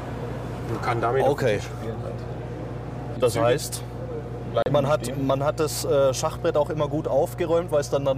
Und kann damit okay. spielen. Halt. Das Züge heißt, man hat, man hat das äh, Schachbrett auch immer gut aufgeräumt, weil es dann